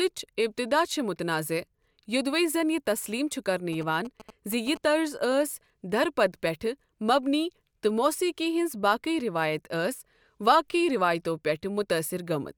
کھلٕچ ابتدا چھِ متنازع، یِدوے زَن یہِ تسلیم چھُ کرنہٕ یِوان زِ یہِ طرز ٲس دھرپد پٮ۪ٹھ مبنی تہٕ موسیقی ہٕنٛزِ باقےٕ روایت ٲس واقےٕ ریواتو پٮ۪ٹھ مُتٲثر گٔمٕژ۔